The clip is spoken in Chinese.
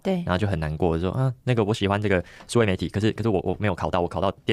对，然后就很难过，说啊，那个我喜欢这个数位媒体，可是可是我我没有考到，我考到电